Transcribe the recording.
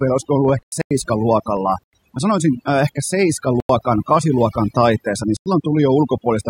vielä, olisiko ollut seiska luokalla, mä sanoisin ehkä seiska luokan, kasiluokan taiteessa, niin silloin tuli jo ulkopuolista